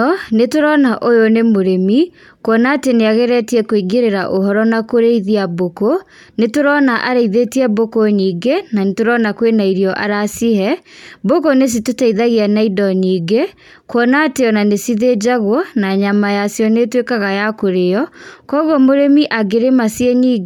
nĩtũrona ũyũ nĩ mũrĩmi, kuona atĩ nĩageretie kũingĩrĩra ũhoro na kũrĩithia mbũkũ, nĩtũrona arĩithĩtie mbũkũ nyingĩ, nanĩtũrona kwĩna irio aracihe, mbũkũ nĩcitũteithagia na indo nyingĩ, kuona atĩ ona nĩcithĩnjagwo na nyama yacio nĩtwĩkaga ya kũrĩo, koguo mũrĩmi angĩrĩma ciĩ nyingĩ,